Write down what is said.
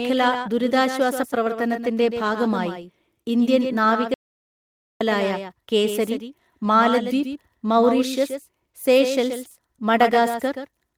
മേഖലാ ദുരിതാശ്വാസ പ്രവർത്തനത്തിന്റെ ഭാഗമായി ഇന്ത്യൻ നാവികസേനയുടെ കപ്പലായ Kesari, Maldives, Mauritius, Seychelles, Madagascar,